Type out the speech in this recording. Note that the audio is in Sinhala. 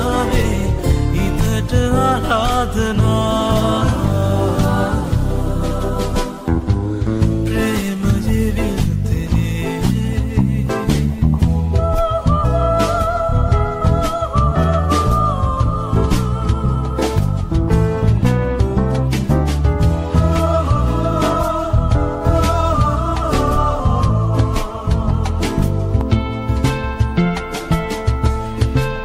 රාවේ ඉදට ආරාධනා